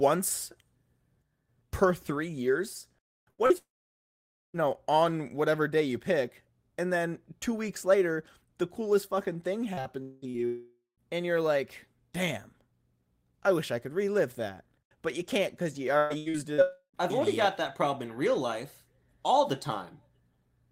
once per 3 years. What if know, on whatever day you pick and then 2 weeks later the coolest fucking thing happens to you and you're like, "Damn. I wish I could relive that." But you can't cuz you already used it I've idiot. already got that problem in real life all the time.